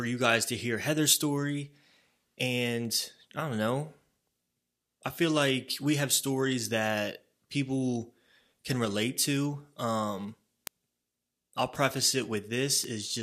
you guys to hear Heather's story. And I don't know, I feel like we have stories that people can relate to. Um, I'll preface it with this is